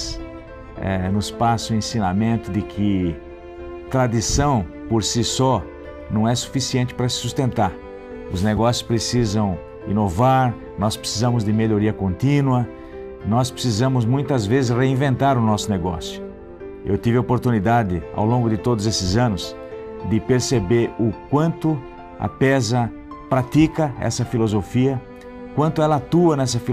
é, nos passa o ensinamento de que tradição por si só não é suficiente para se sustentar. Os negócios precisam inovar, nós precisamos de melhoria contínua, nós precisamos muitas vezes reinventar o nosso negócio. Eu tive a oportunidade, ao longo de todos esses anos, de perceber o quanto a PESA pratica essa filosofia, quanto ela atua nessa